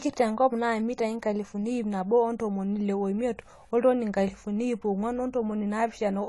te nkop naa mitaii inkalifuni iip nabo o ntomoni ile oimiet oltoni inkalifuni iip onguan ontomoni naapishan